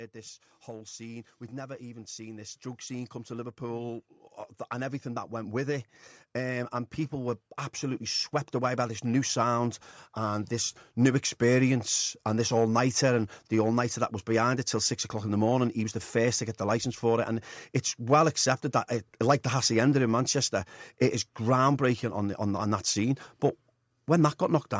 heard this whole scene. We've never even seen this drug scene come to Liverpool uh, and everything that went with it. Um, and people were absolutely swept away by this new sound and this new experience and this all nighter and the all nighter that was behind it till six o'clock in the morning. He was the first to get the license for it. And it's well accepted that, it, like the Hacienda in Manchester, it is groundbreaking on, the, on, on that scene. But when that got knocked